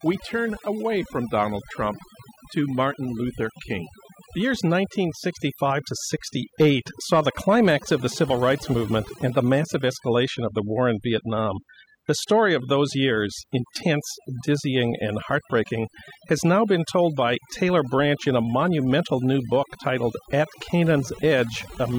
we turn away from Donald Trump to Martin Luther King. The years 1965 to 68 saw the climax of the civil rights movement and the massive escalation of the war in Vietnam. The story of those years, intense, dizzying, and heartbreaking, has now been told by Taylor Branch in a monumental new book titled At Canaan's Edge